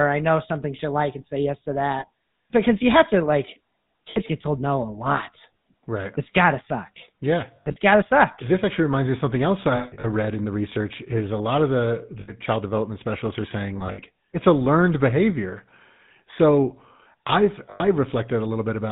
or I know something she'll like and say yes to that because you have to like kids get told no a lot. Right. It's gotta suck. Yeah. It's gotta suck. This actually reminds me of something else I read in the research is a lot of the the child development specialists are saying like it's a learned behavior. So I've I reflected a little bit about